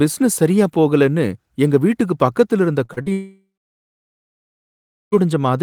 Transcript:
business சரியா போகலன்னு எங்க வீட்டுக்கு பக்கத்துல இருந்த கடைய கையொடஞ்ச மாதிரி